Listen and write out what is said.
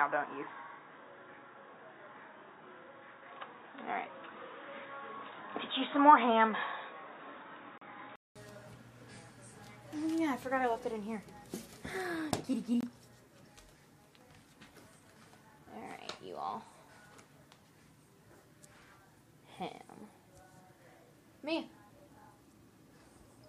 don't you? Alright. Get you some more ham. Oh yeah, I forgot I left it in here. kitty kitty. Alright, you all ham. Me.